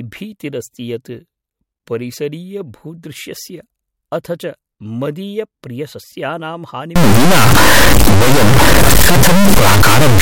भीतिरस्ति यत् परिसरीयभूदृश्यस्य अथ च मदीयप्रियसस्यानां हानिं विना वयं कथं प्राकारभित्तिं